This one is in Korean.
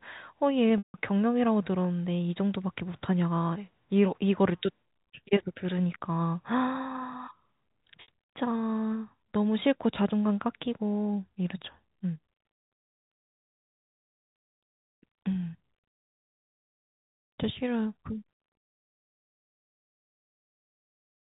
어 얘 막 경영이라고 들었는데 이 정도밖에 못하냐가 이 이거를 또 뒤에서 들으니까 진짜 너무 싫고 자존감 깎이고 이러죠. 응, 응. 저 싫어요. 그